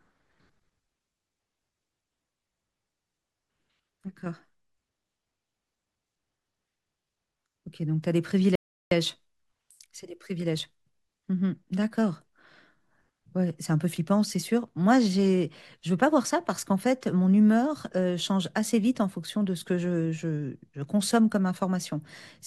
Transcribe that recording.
D'accord. Ok, donc tu as des privilèges. C'est des privilèges. Mhm. D'accord. Ouais, c'est un peu flippant, c'est sûr. Moi, j'ai, je veux pas voir ça parce qu'en fait, mon humeur euh, change assez vite en fonction de ce que je, je- je consomme comme information.